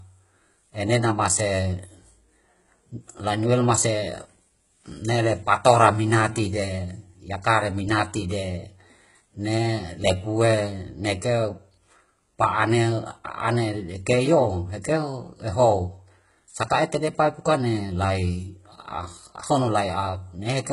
enena mase lai nuel maso nele patora minati de yakari minati de. Ne lepue nekeo pa aneo keyo hekeu ehou saka eke depai pukane lai ahonon lai nehe